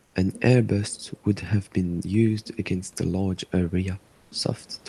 An air burst would have been used against a large area, soft